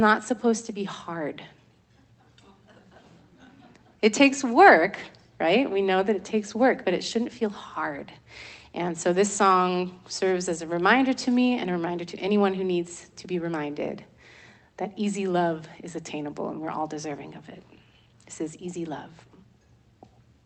not supposed to be hard. It takes work right? We know that it takes work, but it shouldn't feel hard. And so this song serves as a reminder to me and a reminder to anyone who needs to be reminded that easy love is attainable and we're all deserving of it. This is easy love.